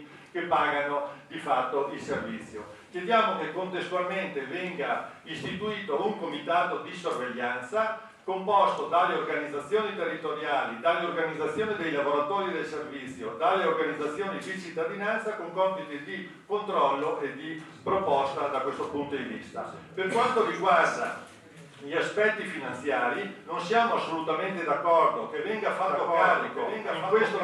che pagano di fatto il servizio. Chiediamo che contestualmente venga istituito un comitato di sorveglianza composto dalle organizzazioni territoriali, dalle organizzazioni dei lavoratori del servizio, dalle organizzazioni di cittadinanza con compiti di controllo e di proposta da questo punto di vista. Per quanto riguarda gli aspetti finanziari, non siamo assolutamente d'accordo che venga fatto carico in questo